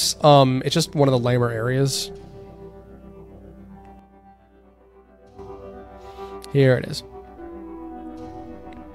Um, it's just one of the lamer areas. Here it is.